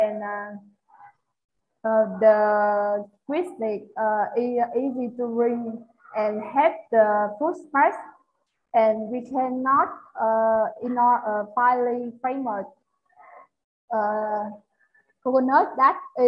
and uh, uh the quickly uh, easy to ring and have the food spice and we cannot uh, in our uh, framework uh, coconut that